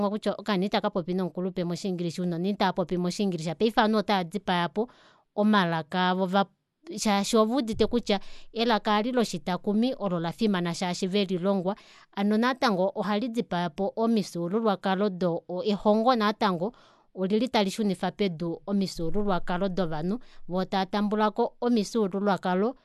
kutya okaana itakapopi nomukulupe moshi english ounona itaapopi mo english paife ovanhu otava dipayapo omalaka avo shaashi oveudite kutya elaka eli loshitakumi olo lafimana shaashi velilongwa hano natango ohalidipyapo omifyuululwakalo elongo natango olili talishunifa pedu omifyuululwakalo dovanhu voo tava tambulako omifyuululwakalo